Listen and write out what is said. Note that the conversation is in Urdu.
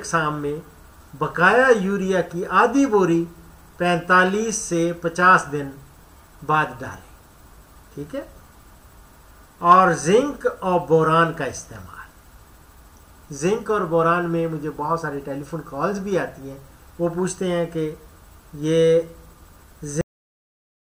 اقسام میں بقایا یوریا کی آدھی بوری پینتالیس سے پچاس دن بعد ڈالیں ٹھیک ہے اور زنک اور بوران کا استعمال زنک اور بوران میں مجھے بہت سارے فون کالز بھی آتی ہیں وہ پوچھتے ہیں کہ یہ